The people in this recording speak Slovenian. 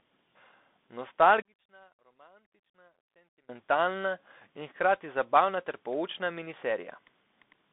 Nostalgična, romantična, sentimentalna in hkrati zabavna ter poučna miniserija.